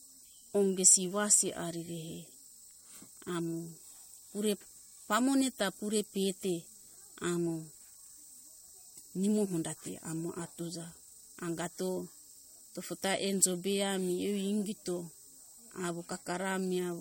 ongesi wasi arirehe amo pure pamoneta pure pete amo nimo hondate amo atuza angato tofota enjo be ami evi ingito awo kakara ami awo